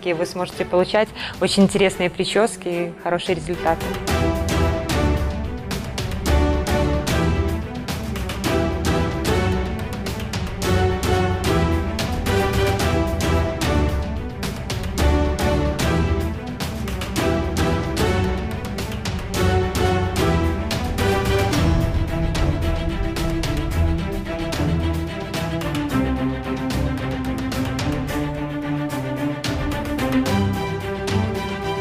вы сможете получать очень интересные прически и хорошие результаты.